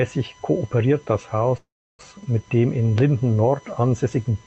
kooperiert das Haus mit dem in Linden-Nord ansässigen